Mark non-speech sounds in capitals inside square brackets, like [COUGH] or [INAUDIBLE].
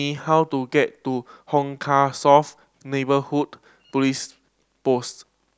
how to get to Hong Kah South Neighbourhood [NOISE] Police Post